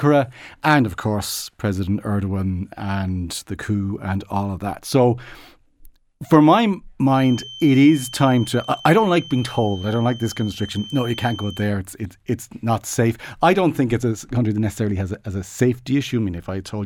Ankara, and of course, President Erdogan and the coup and all of that. So, for my mind, it is time to. I don't like being told. I don't like this constriction. No, you can't go there. It's it's it's not safe. I don't think it's a country that necessarily has a, as a safety issue. I mean, if I told